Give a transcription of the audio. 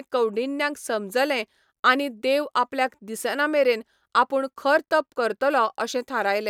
कौंडिन्याक समजलें आनी देव आपल्याक दिसना मेरेन आपूण खर तप करतलों अशें थारायलें.